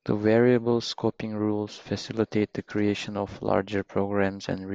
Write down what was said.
The variable scoping rules facilitate the creation of larger programs and